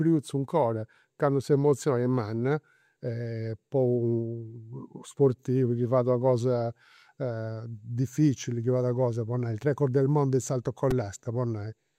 'ncora, candu s'emozioni est manna. Po unu sportivu chi fait una cosa dificili, chi fait una cosa, po nai il record del mondo di salto con l'asta, po nai,